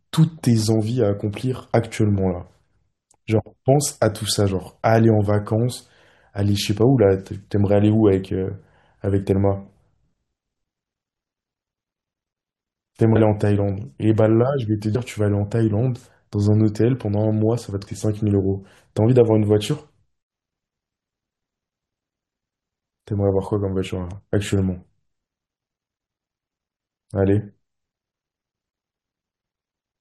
toutes tes envies à accomplir actuellement là. Genre, pense à tout ça, genre aller en vacances, aller je sais pas où là, t- t'aimerais aller où avec, euh, avec Thelma? T'aimerais aller en Thaïlande. Et bah là, je vais te dire, tu vas aller en Thaïlande dans un hôtel pendant un mois, ça va te coûter 5000 euros. T'as envie d'avoir une voiture? T'aimerais avoir quoi comme voiture là, actuellement? Allez,